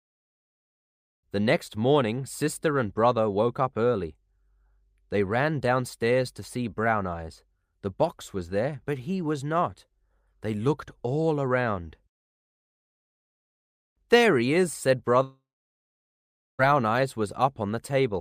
The next morning, sister and brother woke up early. They ran downstairs to see Brown Eyes. The box was there, but he was not. They looked all around. There he is, said brother. Brown Eyes was up on the table.